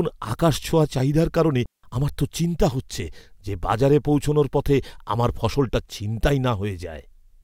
আকাশছোঁয়া চাহিদার কারণে আমার তো চিন্তা হচ্ছে যে বাজারে পৌঁছনোর পথে আমার ফসলটা ছিনতাই না হয়ে যায়।